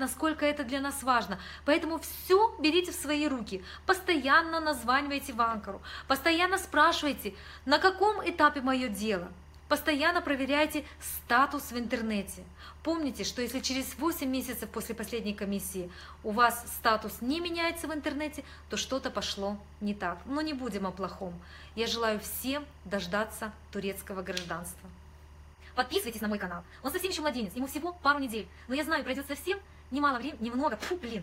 насколько это для нас важно. Поэтому все берите в свои руки. Постоянно названивайте в Анкару, постоянно спрашивайте, на каком этапе мое дело – Постоянно проверяйте статус в интернете. Помните, что если через 8 месяцев после последней комиссии у вас статус не меняется в интернете, то что-то пошло не так. Но не будем о плохом. Я желаю всем дождаться турецкого гражданства. Подписывайтесь на мой канал. Он совсем еще младенец, ему всего пару недель. Но я знаю, пройдет совсем немало времени, немного, фу, блин.